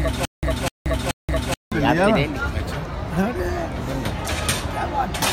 आपके लिए